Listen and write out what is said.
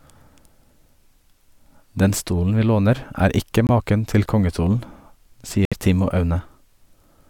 Den stolen vi låner er ikke maken til kongestolen, sier Timmo Aune.